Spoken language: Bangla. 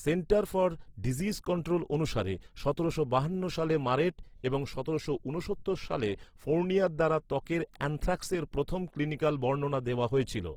সেন্টার ফর ডিজিজ কন্ট্রোল অনুসারে সতেরোশো বাহান্ন সালে মারেট এবং সতেরোশো ঊনসত্তর সালে ফোর্নিয়ার দ্বারা ত্বকের অ্যানথ্রাক্সের প্রথম ক্লিনিকাল বর্ণনা দেওয়া হয়েছিল।